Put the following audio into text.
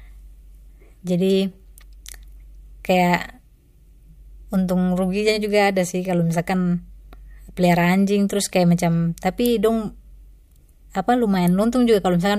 Jadi, kaya untung ruginya juga ada sih kalo misalkan plihara anjing terus kaya macam tapi dong lumayan untung juga kalo misalkan